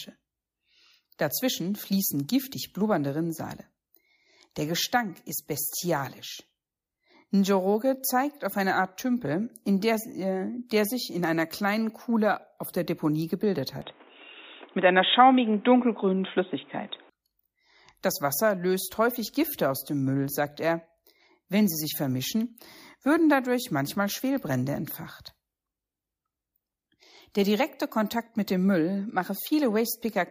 Dazwischen fließen giftig blubbernde Rinnsale. Der Gestank ist bestialisch. Njoroge zeigt auf eine Art Tümpel, in der, äh, der sich in einer kleinen Kuhle auf der Deponie gebildet hat mit einer schaumigen dunkelgrünen Flüssigkeit. Das Wasser löst häufig Gifte aus dem Müll, sagt er. Wenn sie sich vermischen, würden dadurch manchmal Schwelbrände entfacht. Der direkte Kontakt mit dem Müll mache viele Wastepicker